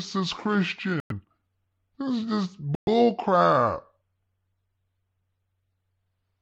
as Christian. This is just bullcrap.